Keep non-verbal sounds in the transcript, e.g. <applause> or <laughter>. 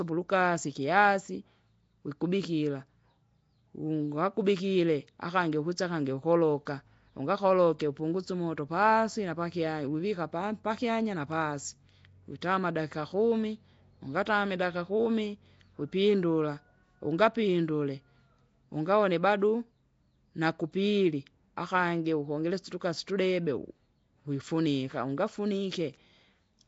ulukasi ikihasi, <noise> wikubikira, <noise> wungwa akubikire akangi ikwisa akangi ukoloka, <noise> ungakorokie upungusye umoto paasi napakyanya wivika pam- pakyanya napaasi. Witama dakika kumi, <noise> ungatame idakika kumi, wipindula, <noise> ungapindule, <noise> ungawone badu, <noise> nakupili akangi ukongelesya utukasi tudebe, <noise> u- ukwifunika ungafunike, <noise>